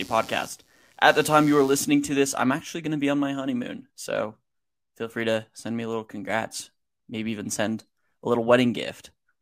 podcast. At the time you are listening to this, I'm actually going to be on my honeymoon. So feel free to send me a little congrats, maybe even send a little wedding gift.